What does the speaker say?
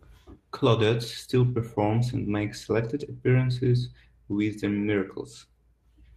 Claudette still performs and makes selected appearances with the Miracles.